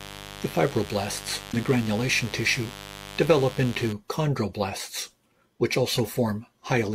The fibroblasts the granulation tissue develop into chondroblasts which also form hyaline